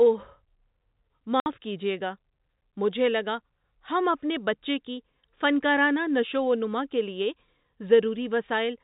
اوہ، معاف کیجیے گا! مجھے لگا ہم اپنے بچے کی فنکارانہ نشوونما کے لیے ضروری وسائل